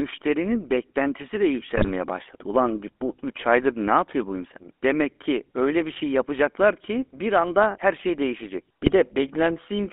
müşterinin beklentisi de yükselmeye başladı. Ulan bu 3 aydır ne yapıyor bu insan? Demek ki öyle bir şey yapacaklar ki bir anda her şey değişecek. Bir de beklentisi